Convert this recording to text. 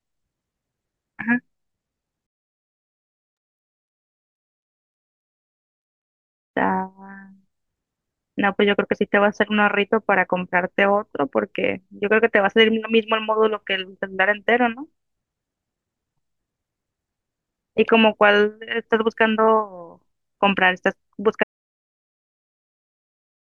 Ajá. Ah, No, pues yo creo que sí te va a hacer un ahorrito para comprarte otro, porque yo creo que te va a salir lo mismo el módulo que el celular entero, ¿no? ¿Y como cuál estás buscando comprar? ¿Estás buscando